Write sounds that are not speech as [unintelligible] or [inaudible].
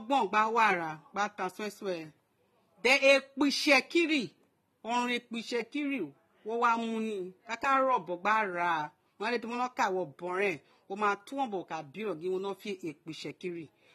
gboron gbe wo ara gba ta [unintelligible] den ekpo itsekiri ọrọnrọn ekpo itsekiri wo wa muni wo ka ka re obon gba ráà o ma sé mi no ka wo obon ren o ma to obon wo ka biro gin wo ma fẹ ekpo itsekiri